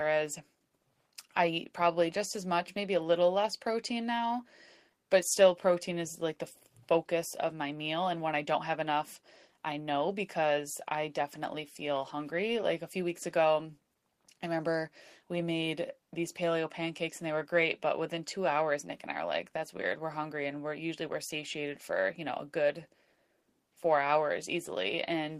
Whereas I eat probably just as much, maybe a little less protein now, but still, protein is like the focus of my meal. And when I don't have enough, I know because I definitely feel hungry. Like a few weeks ago, I remember we made these paleo pancakes and they were great, but within two hours, Nick and I are like, that's weird. We're hungry and we're usually we're satiated for, you know, a good four hours easily. And